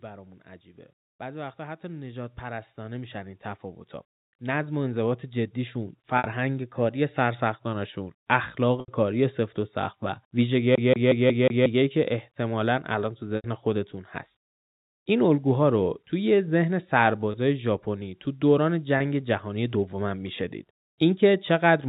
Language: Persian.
برامون عجیبه. بعضی وقتا حتی نجات پرستانه میشن این تفاوت نظم و انضباط جدیشون فرهنگ کاری سرسختانشون اخلاق کاری سفت و سخت و ویژگی های دیگه که احتمالا الان تو ذهن خودتون هست این الگوها رو توی یه ذهن سربازای ژاپنی تو دوران جنگ جهانی دومم میشدید اینکه چقدر